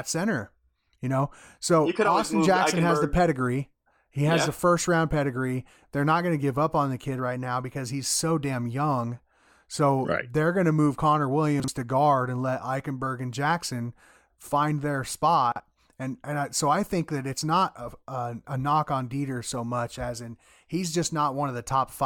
center. You know, so you Austin move, Jackson has merge. the pedigree. He has yeah. the first round pedigree. They're not going to give up on the kid right now because he's so damn young. So right. they're going to move Connor Williams to guard and let Eichenberg and Jackson find their spot. And and I, so I think that it's not a, a, a, knock on Deiter so much as in he's just not one of the top